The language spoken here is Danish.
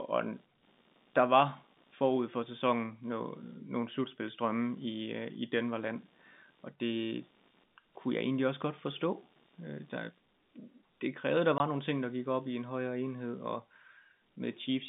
og der var forud for sæsonen no, nogle slutspilstrømme i, øh, i Danmarkland, og det kunne jeg egentlig også godt forstå. Øh, der, det krævede, der var nogle ting, der gik op i en højere enhed, og med Chiefs